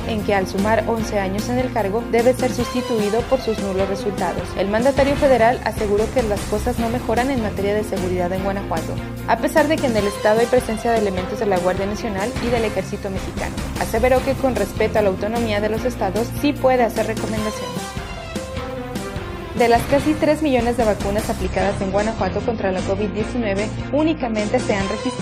en que al sumar 11 años en el cargo, debe ser sustituido por sus nulos resultados. El mandatario federal aseguró que las cosas no mejoran en materia de seguridad en Guanajuato, a pesar de que en el estado hay presencia de elementos de la Guardia Nacional y del Ejército Mexicano. Aseveró que con respeto a la autonomía de los estados sí puede hacer recomendaciones. De las casi 3 millones de vacunas aplicadas en Guanajuato contra la COVID-19, únicamente se han registrado